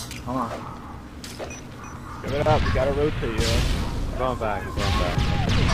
Hold on. Give it up, we gotta rotate, yo. He's going back, he's going back.